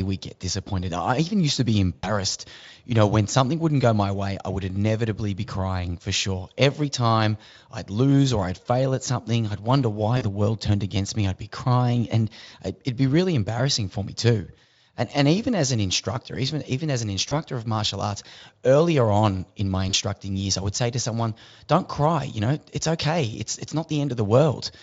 we get disappointed. I even used to be embarrassed. You know, when something wouldn't go my way, I would inevitably be crying for sure. Every time I'd lose or I'd fail at something, I'd wonder why the world turned against me. I'd be crying, and uh, it'd be really embarrassing for me too and, and even as an instructor, even even as an instructor of martial arts, earlier on in my instructing years, I would say to someone, "Don't cry. You know, it's okay. It's it's not the end of the world."